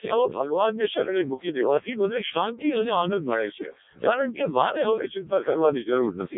ભગવાનને શરણે મૂકી દેવાથી મને શાંતિ અને આનંદ મળે છે, કારણ કે મારે હવે ચિંતા કરવાની જરૂર નથી.